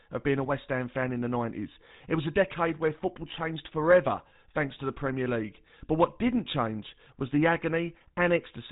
of being a West Ham fan in the 90s. It was a decade where football changed forever thanks to the Premier League. But what didn't change was the agony and ecstasy